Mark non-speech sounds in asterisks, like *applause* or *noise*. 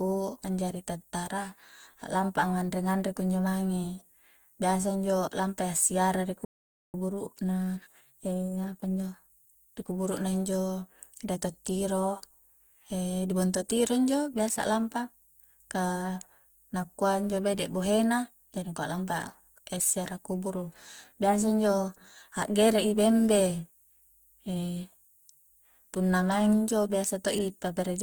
anjari tantara a'lampa a nganre-nganre kunjo mange, biasa injo a'lampai assiara ri kuburu' na *hesitation* apanjo ri kuburu' na injo dato tiro *hesitation* di bonto tiro injo biasa lampa ka nakua injo bede bohe na jari angkua a'lampa siara kuburu biasa injo a'gere i bembe punna maing injo biasa to'i pabere